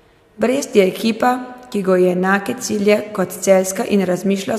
Brest je ekipa, ki goji enake cilje kot celjska in razmišlja